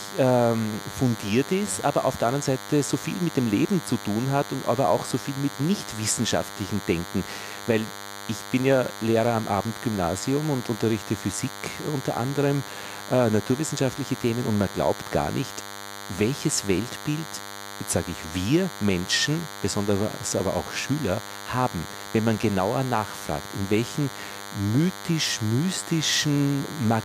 ähm, fundiert ist, ja. aber auf der anderen Seite so viel mit dem Leben zu tun hat und aber auch so viel mit nicht wissenschaftlichen Denken, weil ich bin ja Lehrer am Abendgymnasium und unterrichte Physik unter anderem, äh, naturwissenschaftliche Themen und man glaubt gar nicht, welches Weltbild jetzt sage ich, wir Menschen, besonders aber auch Schüler, haben, wenn man genauer nachfragt, in welchen mythisch-mystischen,